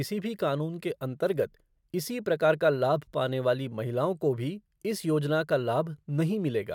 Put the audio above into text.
किसी भी कानून के अंतर्गत इसी प्रकार का लाभ पाने वाली महिलाओँ को भी इस योजना का लाभ नहीं मिलेगा।